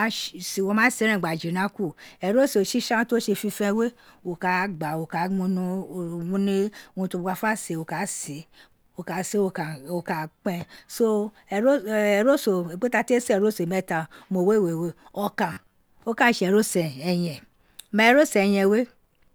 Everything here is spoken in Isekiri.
a wo ma se eren gba jina kuro eroso tsitsan to tse fi fen we wo ka a gba, wo ka a mu ni urun ti wo ma fe se wo ka a se wo ka kpen so eroso egbe ta te se eroso meeta mo wewe ro we okan o ka tse eroso efen mai eroso efen we wo